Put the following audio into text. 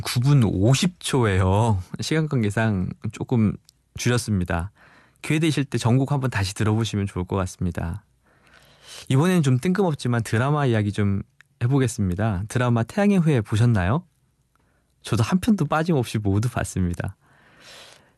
9분 50초예요. 시간 관계상 조금 줄였습니다. 기회 되실 때 전곡 한번 다시 들어보시면 좋을 것 같습니다. 이번에는 좀 뜬금없지만 드라마 이야기 좀 해보겠습니다. 드라마 태양의 후예 보셨나요? 저도 한 편도 빠짐없이 모두 봤습니다.